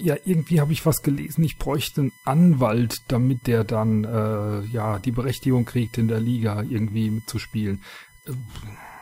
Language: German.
Ja, irgendwie habe ich was gelesen. Ich bräuchte einen Anwalt, damit der dann äh, ja die Berechtigung kriegt, in der Liga irgendwie mitzuspielen. Äh,